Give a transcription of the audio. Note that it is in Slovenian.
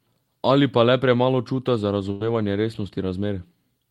Ali pa le premalo čuta za razumevanje resnosti razmer.